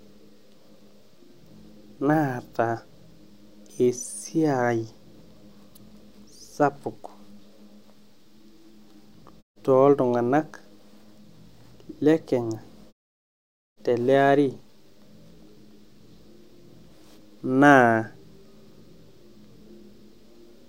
naata esiai sapuk toltunganak le kenya teleari naa